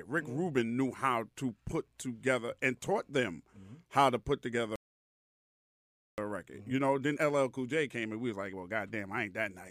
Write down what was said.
Rick mm-hmm. Rubin knew how to put together and taught them mm-hmm. how to put together a record. Mm-hmm. You know, then LL Cool J came and we was like, well, goddamn, I ain't that nice.